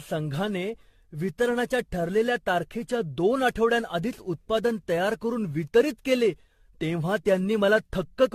संघाने वितरणाच्या ठरलेल्या तारखेच्या दोन आठवड्यांआधीच उत्पादन तयार करून वितरित केले तेव्हा त्यांनी मला थक्क